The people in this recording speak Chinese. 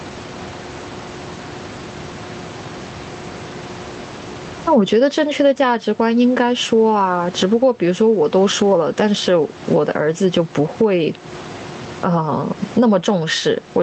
那我觉得正确的价值观应该说啊，只不过比如说我都说了，但是我的儿子就不会呃那么重视，或